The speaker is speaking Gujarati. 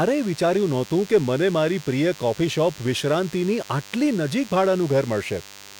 ક્યારેય વિચાર્યું નહોતું કે મને મારી પ્રિય કોફી શોપ વિશ્રાંતિની આટલી નજીક ભાડાનું ઘર મળશે.